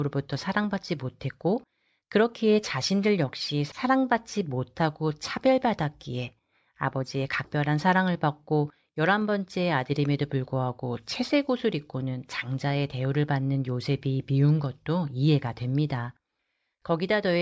야곱으로부터 사랑받지 못했고 그렇기에 자신들 역시 사랑받지 못하고 차별받았기에 아버지의 각별한 사랑을 받고 11번째 아들임에도 불구하고 채색 옷을 입고는 장자의 대우를 받는 요셉이 미운 것도 이해가 됩니다. 거기다 더해